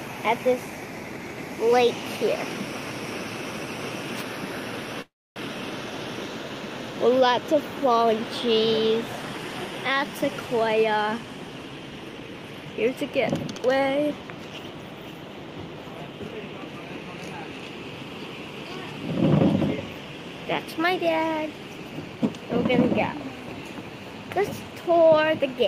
at this lake here. With lots of fallen trees. At Sequoia. Here's a Gateway. That's my dad. We're gonna go. Let's tour the